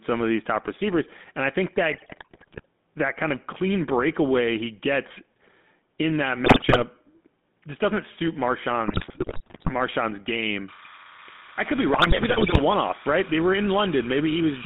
some of these top receivers. And I think that that kind of clean breakaway he gets in that matchup this doesn't suit Marshon's Marshon's game. I could be wrong. Maybe that was a one off, right? They were in London. Maybe he was